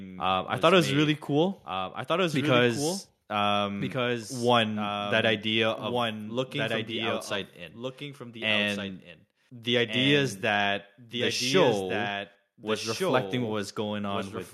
was made, uh, I thought it was really cool because um, one that idea of looking from the outside in, and the idea is that the show was